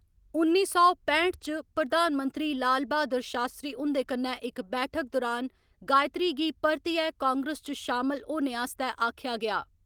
उन्नी सौ पैंठ च, प्रधान मंत्री लाल बहादुर शास्त्री हुं'दे कन्नै इक बैठक दुरान, गायत्री गी परतियै कांग्रेस च शामल होने आस्तै आखेआ गेआ।